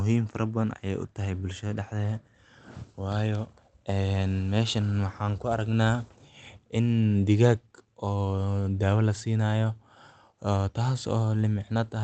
muhiim fara badan ayey u tahay bulshada dhexdeeda, waayo meeshaan waxaan ku aragnaa in digaag dawo la siinayo, taasoo la micno